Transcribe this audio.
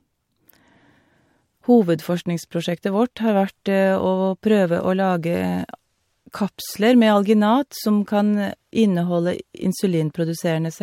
Hovedforskningsprosjektet vårt har vært å prøve å lage kapsler med alginat som kan inneholde insulinproduserende